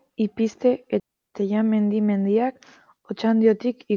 Ipizte Tellamendi mendiak, Otxandiotik